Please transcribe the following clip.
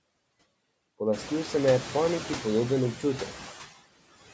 Polastil se me je paniki podoben občutek.